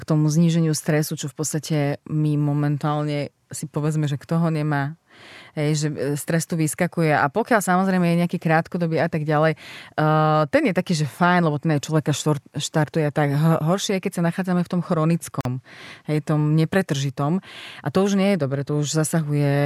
k tomu zníženiu stresu, čo v podstate my momentálne si povedzme, že kto ho nemá, hej, že e, stres tu vyskakuje. A pokiaľ samozrejme je nejaký krátkodobý a tak ďalej, uh, ten je taký, že fajn, lebo ten človeka štort, štartuje tak. Horšie keď sa nachádzame v tom chronickom, hej, tom nepretržitom. A to už nie je dobre, to už zasahuje